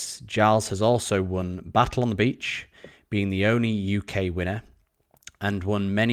Giles has also won Battle on the Beach, being the only UK winner, and won many